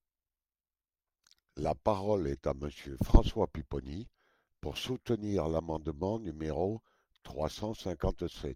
La parole est à Monsieur François Pupponi, pour soutenir l’amendement numéro trois cent cinquante-sept.